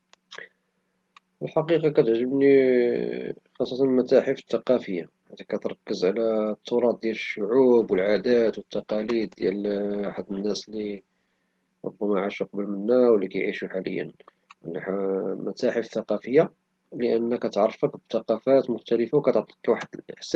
في الحقيقة كتعجبني المتاحف الثقافية لي كتركز على التراث ديال الشعوب والعادات والتقاليد ديال واحد الناس لي ربما عاشو قبل منا ولي كيعسشو حاليا، المثاحف الثقافية لأن كتعرفك على الثقافات المختلفة، كتعطيك واحد الإحساس